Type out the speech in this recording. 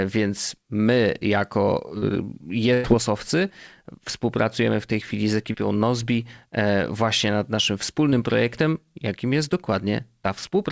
więc my, jako y, jesłosowcy, współpracujemy w tej chwili z ekipą Nozbi e, właśnie nad naszym wspólnym projektem, jakim jest dokładnie ta współpraca.